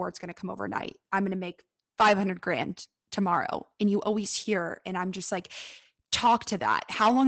going to come overnight. I'm going to make 500 grand tomorrow. And you always hear, and I'm just like, talk to that. How long